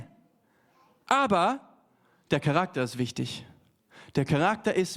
Aber der Charakter ist wichtig. Der Charakter ist